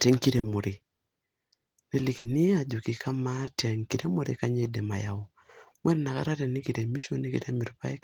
enkiremore , nelikini ajoki kamaa te enkiremore , kainyioo idim ayau . Ore inakata tenikiremisho nikitum irpae